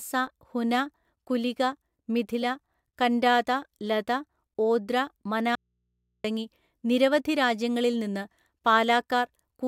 ഹുന, കുലിക, മിഥില, കന്റാത, ലത, ഓദ്ര, മനാഹലി തുടങ്ങി നിരവധി രാജ്യങ്ങളിൽ നിന്ന് പാലാക്കാർ